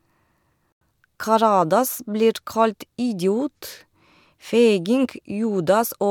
Karadas blir kalt idiot, feiging, judas